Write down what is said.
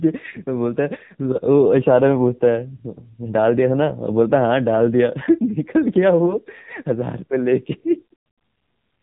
के वो बोलता है वो इशारे में पूछता है डाल दिया है ना वो बोलता है हाँ डाल दिया निकल गया वो हजार रुपये लेके